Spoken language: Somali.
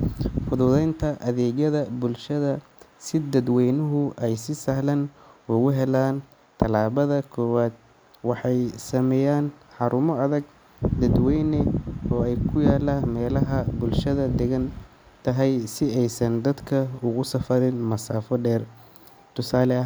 fududeynta adeegyada bulshada si dadweynuhu ay si sahlan ugu helaan. Tallaabada koowaad, waxay sameeyaan xarumo adeeg dadweyne oo ku yaalla meelaha bulshadu degan tahay si aysan dadka ugu safarin masaafo dheer. Tusaale